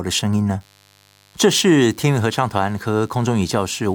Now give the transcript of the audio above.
的声音呢？这是天韵合唱团和空中语教室为